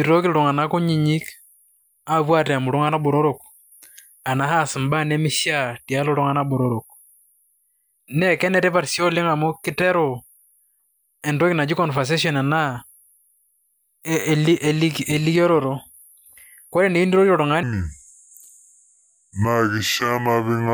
mitoki ltunganak kutitik apuo atem ltunganak botorok arashu aas mbaa nemeishaa tiatua ltunganak botorok, naa kenetipat sii Oleng amu keiteru entoki naji conversation anaa erikioloto, ore naa enirorie oltungani na keishaa